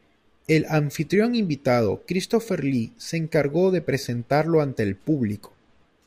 El anfitrión invitado, Christopher Lee, se encargó de presentarlo ante el público.